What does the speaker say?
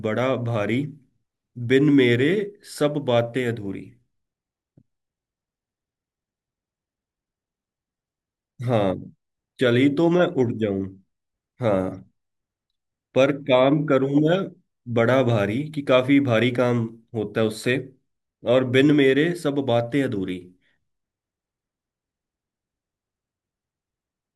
बड़ा भारी बिन मेरे सब बातें अधूरी हाँ चली तो मैं उड़ जाऊं हाँ पर काम करूं मैं बड़ा भारी कि काफी भारी काम होता है उससे और बिन मेरे सब बातें अधूरी